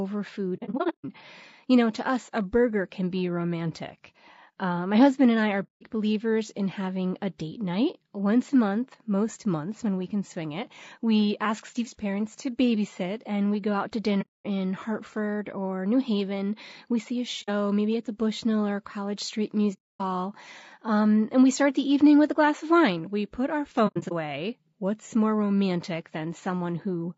over food and wine. You know, to us, a burger can be romantic. Uh, my husband and I are believers in having a date night once a month, most months when we can swing it. We ask Steve's parents to babysit and we go out to dinner in Hartford or New Haven. We see a show, maybe at the Bushnell or College Street Music Hall. Um, and we start the evening with a glass of wine. We put our phones away. What's more romantic than someone who